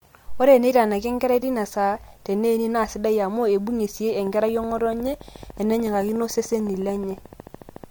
ore eneitanaki enkerai teina saa teneini naa sidai amu eibung'ie sii enkerai ong'otonye enenyikakino iseseni lenye